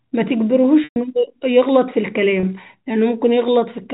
ما تجبرهوش انه يغلط في الكلام لأنه ممكن يغلط في الكلام